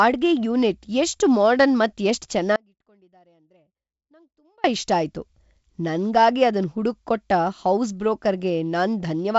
ಬಾಡ್ಗೆ ಯೂನಿಟ್ ಎಷ್ಟ್ ಮಾಡರ್ನ್ ಮತ್ ಎಷ್ಟ್ ಚೆನ್ನಾಗಿ ಇಷ್ಟ ಆಯ್ತು. ನನ್ಗಾಗಿ ಅದನ್ ಹುಡುಕ್ ಕೊಟ್ಟ ಹೌಸ್ ಬ್ರೋಕರ್‌ಗೆ ನಾನ್ ಧನ್ಯವಾದ್